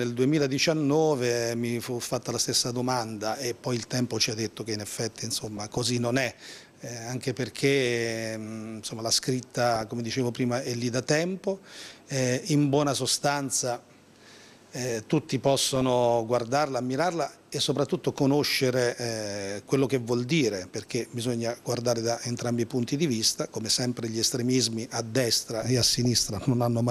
nel 2019, mi fu fatta la stessa domanda e poi il tempo ci ha detto che in effetti insomma, così non è, eh, anche perché mm, insomma, la scritta, come dicevo prima, è lì da tempo, eh, in buona sostanza eh, tutti possono guardarla, ammirarla e soprattutto conoscere eh, quello che vuol dire, perché bisogna guardare da entrambi i punti di vista, come sempre gli estremismi a destra e a sinistra non hanno mai